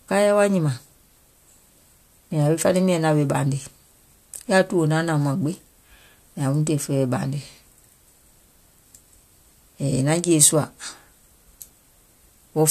ka yɛi wa nyìmȧŋ, kɛ̀ yȧwi faniŋ miɔ̀ŋ naȧŋ weè ɓaanè, yaȧ tùwo naanȧȧŋ mɔ̀ɛ̀ gbiŋ, yȧwuuŋ tìyèe fè weè ɓaanè, yèè è naŋ jèè sùȧ wo